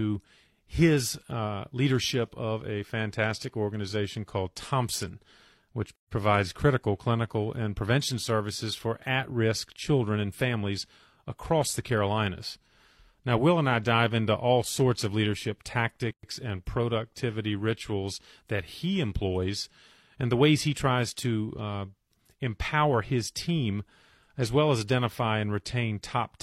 his uh, leadership of a fantastic organization called Thompson, which provides critical clinical and prevention services for at risk children and families across the Carolinas. Now, Will and I dive into all sorts of leadership tactics and productivity rituals that he employs and the ways he tries to uh, empower his team, as well as identify and retain top